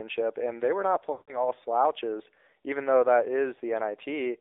and they were not playing all slouches even though that is the NIT,